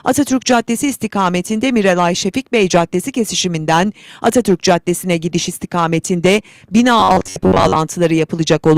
Atatürk Caddesi istikametinde Miralay Şefik Bey Caddesi kesişiminden Atatürk Caddesi'ne gidiş istikametinde bina altyapı bağlantıları yapılacak